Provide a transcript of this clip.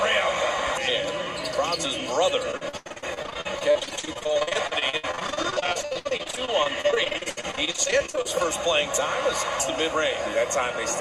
rim. Franz's brother catch that you Cole Anthony. And last 22 on threes. Santos' first playing time is the mid range. That time they